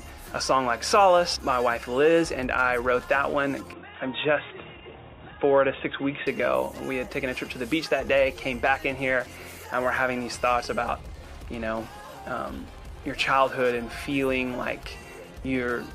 a song like Solace. My wife Liz and I wrote that one um, just four to six weeks ago. We had taken a trip to the beach that day, came back in here, and we're having these thoughts about, you know, um, your childhood and feeling like you're